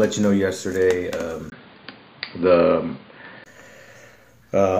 let you know yesterday. Um, the uh,